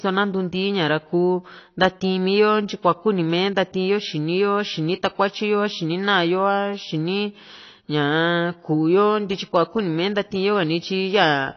so na nuntii´ña ra kuu ntati´n mii yo ntyikua kuni me ntatiyo xini yo xini takuatyi yo a xini ná´ayo a xini ñaa ku´u yo ntyikua kuni´mee ntaii´nyo´a nityi yaa